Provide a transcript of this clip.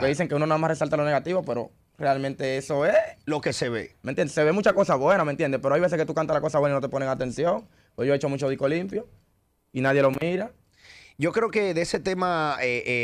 dicen que uno nada más resalta lo negativo, pero realmente eso es... Lo que se ve. ¿Me entiendes? Se ve muchas cosas buenas, ¿me entiendes? Pero hay veces que tú cantas la cosa buena y no te ponen atención. Hoy pues yo he hecho mucho disco limpio y nadie lo mira. Yo creo que de ese tema eh,